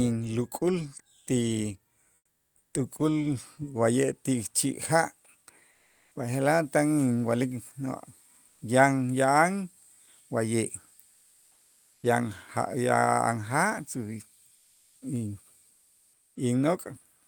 inluk'ul ti tukul wa'ye' ti chi' ja', b'aje'laj tan inwa'lik yan yan wa'ye' yan ja' yan ja' y innok'